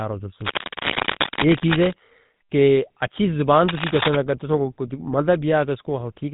ہو جوسا یہ چیز ہے کہ اچھی زبان توسی کہہ سنا کہ تسوں کو ملدہ بھی آتا اس کو ٹھیک